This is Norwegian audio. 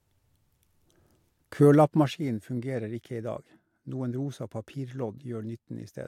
Kølappmaskinen fungerer ikke i dag ; noen rosa papirlodd gjør nytten i